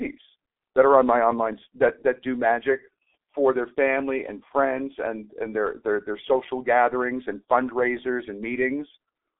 80s that are on my online that that do magic for their family and friends and and their their their social gatherings and fundraisers and meetings